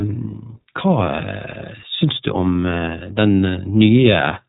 hva eh, syns du om eh, den nye